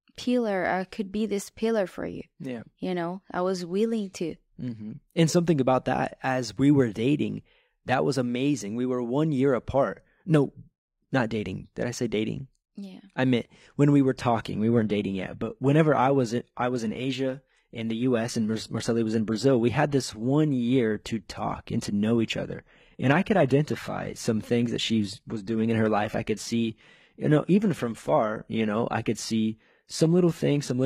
pillar i uh, could be this pillar for you yeah you know i was willing to mm-hmm. and something about that as we were dating that was amazing we were one year apart no not dating did i say dating yeah i meant when we were talking we weren't dating yet but whenever i was in, i was in asia in the us and Mar- marcelli was in brazil we had this one year to talk and to know each other and i could identify some things that she was doing in her life i could see you know even from far you know i could see some little things, some